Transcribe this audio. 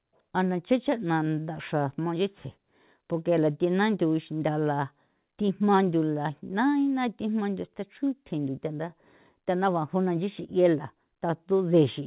A na chechana ndaxra jma nchitse porque la thina ntho uxinthala tijma ndula naina tijma nche thexru tje nthu thanda thana ba juna nchixi yela tha thu sexi'e